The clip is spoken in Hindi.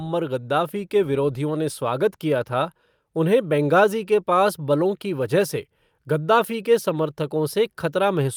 गद्दाफ़ी के विरोधियों ने स्वागत किया था, उन्हें बेन्गाज़ी के पास बलों की वजह से गद्दाफ़ी के समर्थकों से ख़तरा